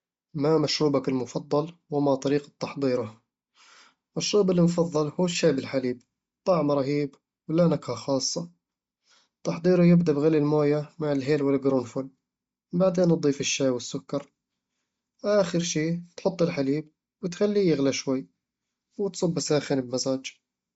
ما مشروبك المفضل، وما طريقة تحضيره؟ مشروبي المفضل هو الشاي بالحليب، طعمه رهيب وله نكهة خاصة تحضيره يبدأ بغلي الموية مع الهيل والقرنفل، بعدين تضيف الشاي والسكر آخر شي تحط الحليب وتخليه يغلي شوي، وتصبه ساخن بمزاج